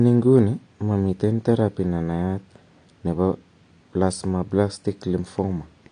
inguni, momiten therapy nenayat nebo plasmablastic lymphoma.